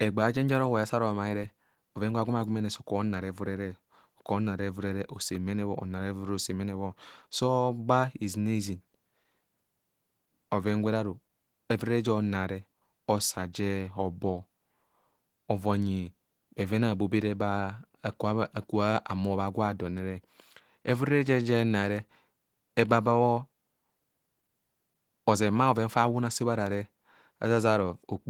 Egbee aajen ja rowoi asa kubho remare oven gwe agwemene so okubho anar evurere, okubho onar evurere ose mene bho. So oba hezinaʒin, oven gwere evurere je onare osaje hobo ova onyi bheven ababa akubho ahumo bha gwa dọn nre. Evurere ja onare ebaba bho oʒeng nha bheven fa awune asebho ara reb azazen aro okpoho